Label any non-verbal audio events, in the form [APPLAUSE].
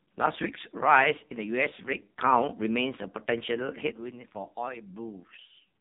last week's rise in the U S rig count remains a potential [UNINTELLIGIBLE] headwind for oil bulls